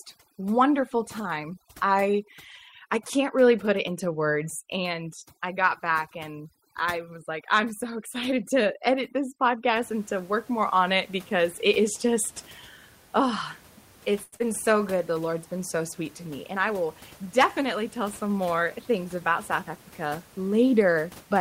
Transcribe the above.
wonderful time. I I can't really put it into words and I got back and I was like I'm so excited to edit this podcast and to work more on it because it is just oh it's been so good. The Lord's been so sweet to me. And I will definitely tell some more things about South Africa later.